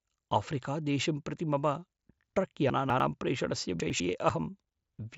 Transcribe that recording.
आफ़्रिकादेशं प्रति मम ट्रक्यानानां प्रेषणस्य विषये अहं